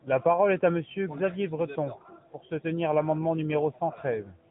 La parole est à Monsieur Xavier Breton, pour soutenir l’amendement numéro cent treize.